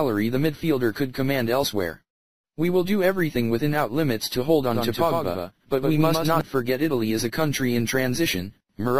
salary the midfielder could command elsewhere. We will do everything within out limits to hold on to Pogba, but we must not forget Italy is a country in transition, Marotta